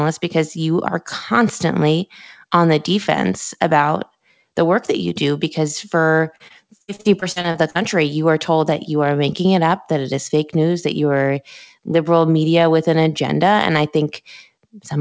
journalist because you are constantly on the defense about the work that you do because for 50% of the country, you are told that you are making it up, that it is fake news, that you are liberal media with an agenda. And I think some